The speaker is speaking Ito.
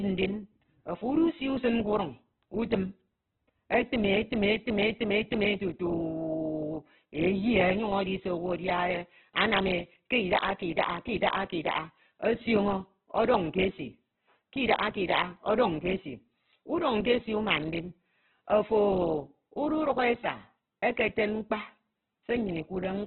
adin ofo udusi usin ke urun etim etim e etun tutu eye omyuñ edi se owu ediade, anam--e ke idaha, ke idaha, ke idaha osioño ọdọñ ke esi, udọñ ke esi uma ndin ofo ududuk esa eketed mkpa, se nnym ikuude